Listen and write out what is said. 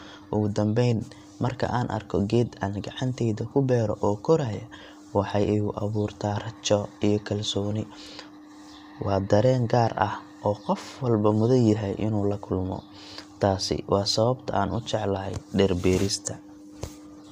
Ugu dambayn, marka aan arko geed aan gacantayda ku beero oo koraaya, waxay igu abuurtaa rajo iyo kalsooni. Waa dareen gaar ah oo qof walba mudan yahay inuu la kulmo. Taasi waa sababta aan u jeclahay dhir beerista.